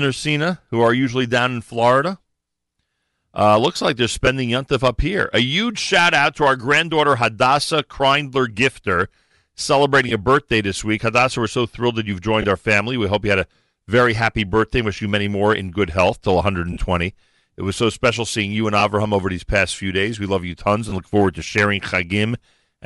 Cena, who are usually down in Florida. Uh, looks like they're spending Yuntif up here. A huge shout out to our granddaughter Hadassah Kreindler Gifter, celebrating a birthday this week. Hadassah, we're so thrilled that you've joined our family. We hope you had a very happy birthday. Wish you many more in good health till 120. It was so special seeing you and Avraham over these past few days. We love you tons and look forward to sharing Chagim